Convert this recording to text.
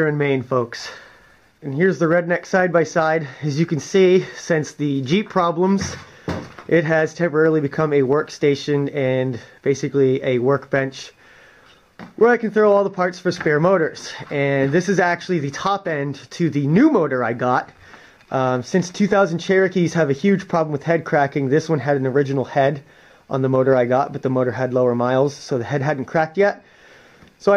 in Maine, folks. And here's the redneck side by side. As you can see, since the Jeep problems, it has temporarily become a workstation and basically a workbench where I can throw all the parts for spare motors. And this is actually the top end to the new motor I got. Um, since 2000, Cherokees have a huge problem with head cracking. This one had an original head on the motor I got, but the motor had lower miles, so the head hadn't cracked yet. So I